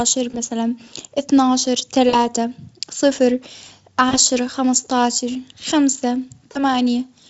عشر، مثلا اتني عشر، تلاتة، صفر، عشرة، خمسة عشر ،خمسة، تمانية،